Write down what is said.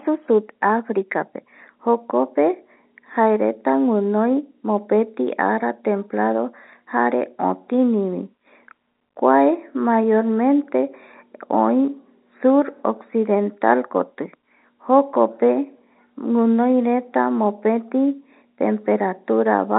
sud africape jokpe jaereta guinoi mopeti ara templado jare otinivi kuae mayormente oi sur occidentalkoti jokope guinoireta mopeti temperatura